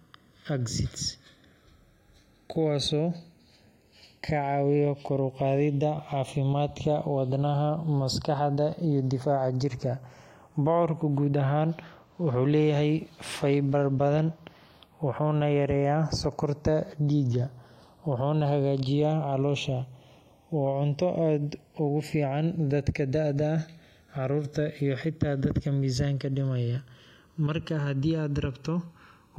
acids , kuwaas oo kacawiyo kor uqaadida cafimadka wadnaha, maskaxda, iyo difaaca jirka. Bocorka guud axaan wuxu leyahy fiber badan wuxuna yareyaa sokorta diiga wuxuna hagaajiya caloosha. Waa cunto aad ogufican dadka daada ax caruurta iyo hada dadka mizanka dimayo. marka hadi ad rabto..